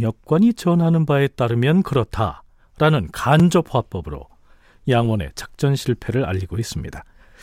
통역관이 전하는 바에 따르면 그렇다. 라는 간접화법으로 양원의 작전 실패를 알리고 있습니다.